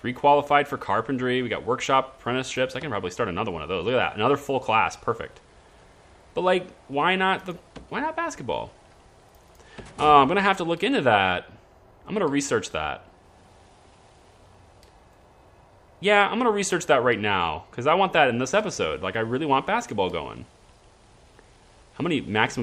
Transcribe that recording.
Three qualified for carpentry. We got workshop apprenticeships. I can probably start another one of those. Look at that, another full class, perfect. But like, why not the, why not basketball? Uh, I'm gonna have to look into that. I'm going to research that. Yeah, I'm going to research that right now because I want that in this episode. Like, I really want basketball going. How many maximum